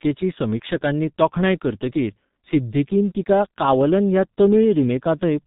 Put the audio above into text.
समिक्षकांनी तोखणाय करतकीर, सिद्दीकीन तिका 'कावलन' ह्या तमिळ रिमेकांतय,